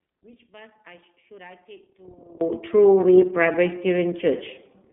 which bus I should I take to True Way Presbyterian Church